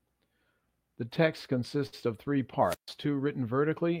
The text consists of three parts, two written vertically